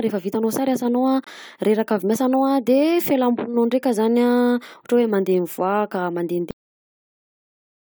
rehefa vitanao sara asanao a reraka avy miasa anao de felambolinao ndreka zany ohatra hoe mandeha mivoaka, mandedeha,